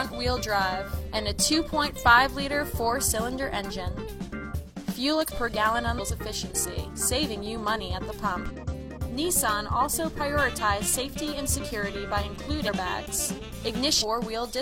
front-wheel drive, and a 2.5-liter four-cylinder engine. Fuel per gallon on efficiency, saving you money at the pump. Nissan also prioritized safety and security by including airbags, ignition four-wheel